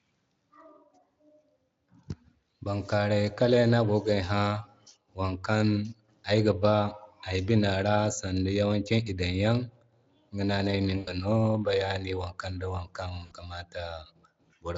Bankarey kalay no agogi ay ha wo kan ay ga ba ay bina ra sanda yakine i dan a yaŋ. Iŋga no ane ayma no bayani wokan da wokan kamata boro